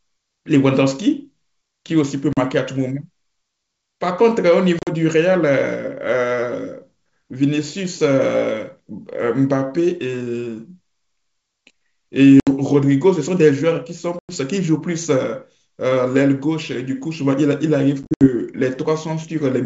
Lewandowski qui aussi peut marquer à tout moment. Par contre, au niveau du Real, euh, euh, Vinicius, euh, euh, Mbappé Et Rodrigo, ce sont des joueurs qui sont plus, qui jouent plus euh, euh, l'aile gauche. Et du coup, souvent, il, il arrive que les trois sont sur les